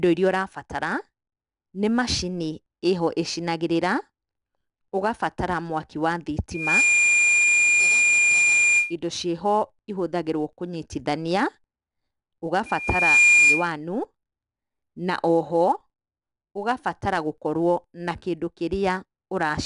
iria ũrabatara, nĩ macini ĩho ĩcinagĩrĩra, ũgabatara mwaki wa thitima, ũgabatara indo ciĩho ihũthagĩrwo kũnyitithania, ũgabatara mĩwani, na o ho, ũgabatara gũkorwo na kĩndũ kĩrĩa